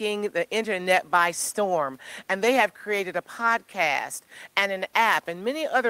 the internet by storm, and they have created a podcast and an app and many other